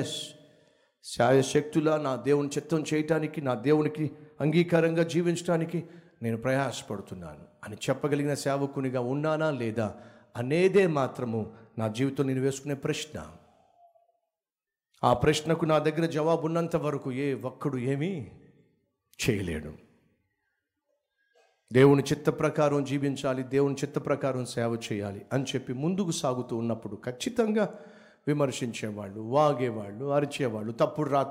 yes శాయశక్తులా నా దేవుని చిత్తం చేయటానికి నా దేవునికి అంగీకారంగా జీవించడానికి నేను ప్రయాసపడుతున్నాను అని చెప్పగలిగిన సేవకునిగా ఉన్నానా లేదా అనేదే మాత్రము నా జీవితంలో నేను వేసుకునే ప్రశ్న ఆ ప్రశ్నకు నా దగ్గర జవాబు ఉన్నంత వరకు ఏ ఒక్కడు ఏమీ చేయలేడు దేవుని చిత్త ప్రకారం జీవించాలి దేవుని చిత్త ప్రకారం సేవ చేయాలి అని చెప్పి ముందుకు సాగుతూ ఉన్నప్పుడు ఖచ్చితంగా విమర్శించేవాళ్ళు వాగేవాళ్ళు అరిచేవాళ్ళు తప్పుడు రాతలు